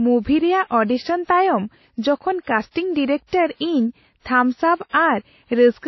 ᱢᱩᱵᱷᱤ ᱨᱮᱭᱟᱜ ᱚᱰᱤᱥᱚᱱ ᱛᱟᱭᱚᱢ ᱡᱚᱠᱷᱚᱱ ᱠᱟᱥᱴᱤᱝ ᱰᱤᱨᱮᱠᱴᱚᱨ ᱤᱧ ᱛᱷᱟᱢᱥ ᱟᱯ ᱟᱨ ᱨᱟᱹᱥᱠᱟᱹ